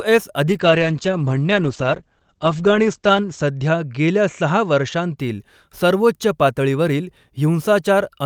S. अधिकाऱ्यांच्या म्हणण्यानुसार, अफगाणिस्तान सध्या गेल्या सहा वर्षांतील सर्वोच्च पातळीवरील हिंसाचार